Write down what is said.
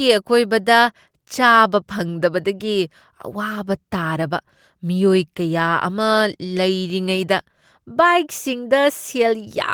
ꯑꯀꯣꯏꯕꯗ ꯆꯥꯕ ꯐꯪꯗꯕꯗꯒꯤ ꯑꯋꯥꯕ ꯇꯥꯔꯕ ꯃꯤꯑꯣꯏ ꯀꯌꯥ ꯑꯃ ꯂꯩꯔꯤꯉꯩꯗ ꯕꯥꯏꯛꯁꯤꯡꯗ ꯁꯦꯜ